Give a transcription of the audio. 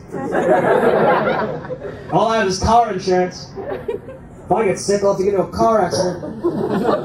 All I have is car insurance. If I get sick, I'll have to get into a car accident.